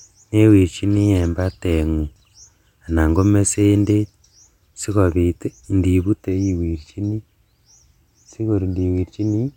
newirjini en batengung anan komesendet sikobit indibute iwirjini sikor indieirjini